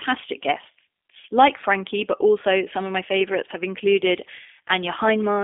fantastic guests like Frankie, but also some of my favourites have included Anya Hindmarch,